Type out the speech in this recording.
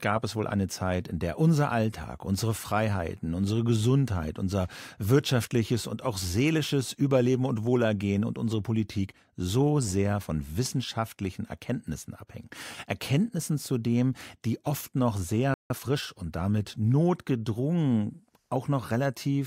gab es wohl eine Zeit, in der unser Alltag, unsere Freiheiten, unsere Gesundheit, unser wirtschaftliches und auch seelisches Überleben und Wohlergehen und unsere Politik so sehr von wissenschaftlichen Erkenntnissen abhängen. Erkenntnissen zudem, die oft noch sehr frisch und damit notgedrungen auch noch relativ